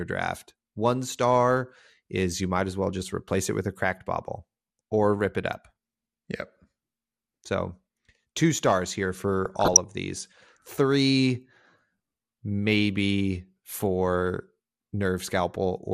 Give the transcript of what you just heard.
draft one star is you might as well just replace it with a Cracked Bauble or rip it up yep so two stars here for all of these three maybe for nerve scalpel